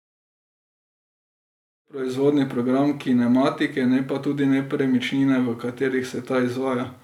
podatkih je sicer naprodaj le proizvodni program kinematike, ne pa tudi nepremičnine, v katerih se ta izvaja.